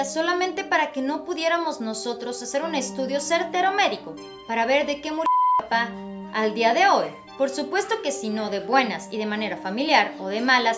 solamente para que no pudiéramos nosotros hacer un estudio certero médico para ver de qué murió papá al día de hoy? Por supuesto que si no de buenas y de manera familiar o de malas